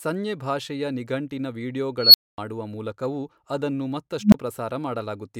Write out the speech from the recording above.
ಸಂಜ್ಞೆ ಭಾಷೆಯ ನಿಘಂಟಿನ ವೀಡಿಯೋಗಳನ್ನು ಮಾಡುವ ಮೂಲಕವೂ ಅದನ್ನು ಮತ್ತಷ್ಟು ಪ್ರಸಾರ ಮಾಡಲಾಗುತ್ತಿದೆ.